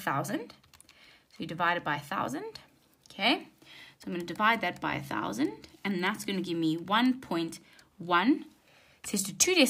1,000 you divide it by 1,000, okay? So I'm going to divide that by 1,000, and that's going to give me 1.1. It says to two decimal